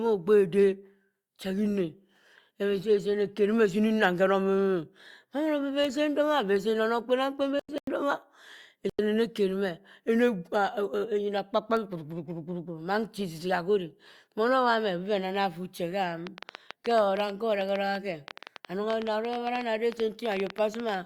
mogbe de che hinne e. Ezen ekeri moh ezini nnam be hum mamana aboh beh bongha ezen doma o bongha doma o? Ezen ene kerima eyin akpa kpa bii wururu mann che isisiha hore e. Mono bhangha bii beh nah affuh che ham arangha eragha eragha khe. Anog anah rob ebharr anareh ezen tingha ayok paa tima